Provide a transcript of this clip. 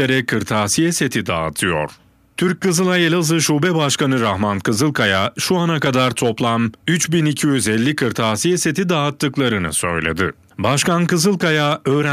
kırtasiye seti dağıtıyor. Türk Kızılay Elazığ Şube Başkanı Rahman Kızılkaya şu ana kadar toplam 3250 kırtasiye seti dağıttıklarını söyledi. Başkan Kızılkaya